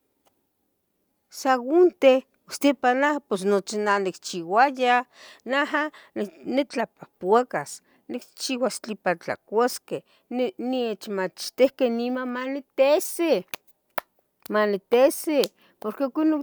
saunteh ocsipa nah pos nochi nah nicchiuaya naha ni- nitlapuapacas, nicchiuas tli patlacuasqueh ni- nichmachtihqueh nimaman manitesih, manitesih purco ohcon